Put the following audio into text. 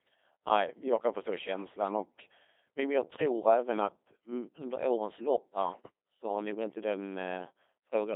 Nej, jag kan förstå känslan och men jag tror även att mm, under årens lopp här så har nog inte den eh, frågan